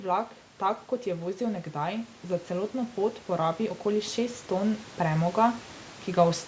vlak, tak, kot je vozil nekdaj, za celotno pot porabi okoli šest ton premoga, ki ga v